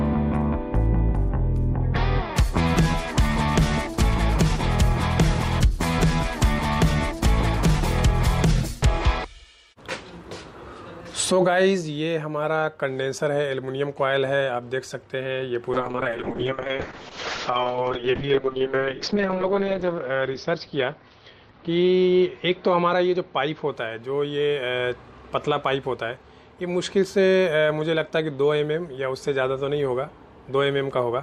सो so guys ये हमारा condenser है एलमिनियम कोयल है आप देख सकते हैं ये पूरा हमारा एलमिनियम है और ये भी एलमिनियम है इसमें हम लोगों ने जब रिसर्च किया कि एक तो हमारा ये जो पाइप होता है जो ये पतला पाइप होता है ये मुश्किल से मुझे लगता है कि दो एम या उससे ज़्यादा तो नहीं होगा दो एम का होगा